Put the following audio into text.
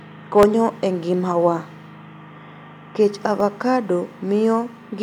konyo e ngimawa kech avakado miyo